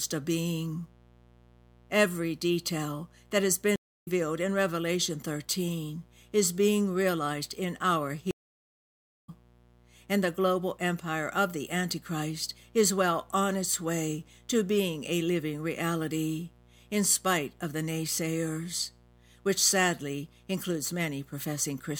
of being. Every detail that has been revealed in Revelation 13 is being realized in our here And the global empire of the Antichrist is well on its way to being a living reality, in spite of the naysayers, which sadly includes many professing